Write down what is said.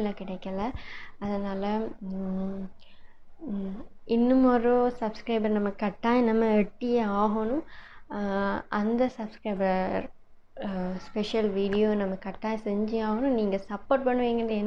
கிடைக்கல அதனால் இன்னும் ஒரு சப்ஸ்கிரைபர் நம்ம கட்டாயம் நம்ம எட்டியே ஆகணும் அந்த சப்ஸ்கிரைபர் ஸ்பெஷல் வீடியோ நம்ம கட்டாயம் செஞ்சே ஆகணும் நீங்கள் சப்போர்ட் பண்ணுவீங்கன்னு